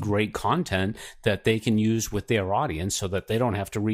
great content that they can use with their audience so that they don't have to